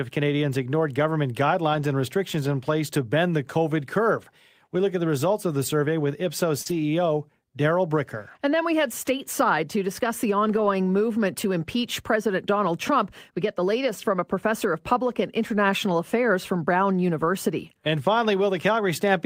of Canadians ignored government guidelines and restrictions in place to bend the COVID curve. We look at the results of the survey with Ipsos CEO Darrell Bricker. And then we head stateside to discuss the ongoing movement to impeach President Donald Trump. We get the latest from a professor of public and international affairs from Brown University. And finally, will the Calgary Stampede